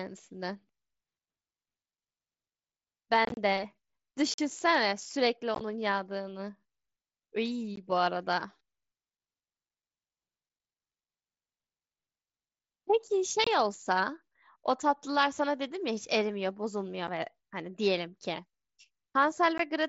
kendisinden. Ben de. Düşünsene sürekli onun yağdığını. İyi bu arada. Peki şey olsa o tatlılar sana dedim ya hiç erimiyor, bozulmuyor ve hani diyelim ki Hansel ve Gretel